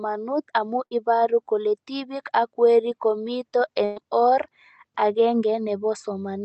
kamanut amu iparu kole tipik ak werik komito eng' or ag'eng'e nepo somanet